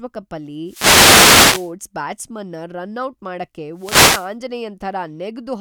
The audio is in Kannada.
ವಿಶ್ವಕಪ್ಪಲ್ಲಿ ಜಾಂಟಿ ರೋಡ್ಸ್ ಬ್ಯಾಟ್ಸ್ಮನ್ನ ರನ್ ಔಟ್ ಮಾಡಕ್ಕೆ ಒಳ್ಳೆ ಆಂಜನೇಯನ್‌ ಥರ ನೆಗ್ದು